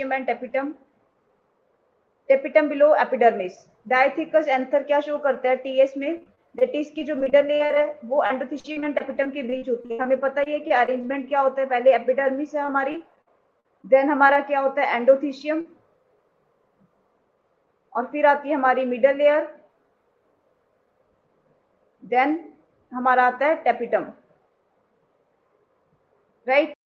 and tapetum, tapetum below epidermis. Dithecous anther क्या show करता है TS में दैट इज की जो मिडल लेयर है वो एंडोथिशियम एंड टेपिटम के बीच होती है हमें पता ही है कि अरेंजमेंट क्या होता है पहले एपिडर्मिस है हमारी देन हमारा क्या होता है एंडोथिशियम और फिर आती है हमारी मिडल लेयर देन हमारा आता है टेपिटम राइट